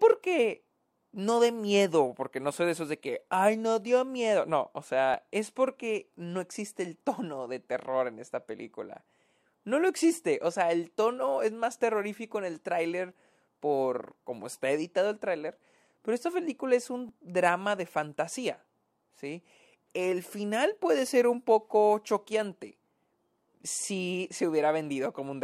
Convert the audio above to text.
porque no de miedo, porque no soy de esos de que, ay, no dio miedo. No, o sea, es porque no existe el tono de terror en esta película. No lo existe, o sea, el tono es más terrorífico en el tráiler por cómo está editado el tráiler, pero esta película es un drama de fantasía, ¿sí? El final puede ser un poco choqueante si se hubiera vendido como un